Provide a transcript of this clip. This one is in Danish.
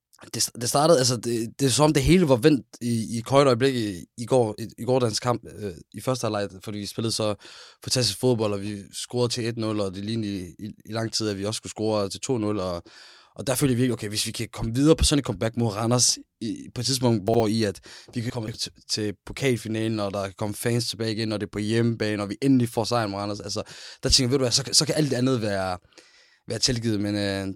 det, det startede, altså, det, det er som det hele var vendt i, i et kort øjeblik i, i, går, i, i gårdagens kamp øh, i første halvleg, fordi vi spillede så fantastisk fodbold, og vi scorede til 1-0, og det lignede i, i, i lang tid, at vi også skulle score til 2-0, og, og der følte jeg virkelig, okay, hvis vi kan komme videre på sådan et comeback mod Randers i, på et tidspunkt, hvor i at vi kan komme til pokalfinalen, og der kan komme fans tilbage igen, og det er på hjemmebane, og vi endelig får sejren mod Randers. Altså, der tænker jeg, ved du hvad, så, så kan alt det andet være, være tilgivet, men øh, det